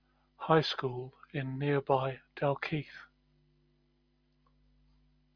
High School in nearby Dalkeith.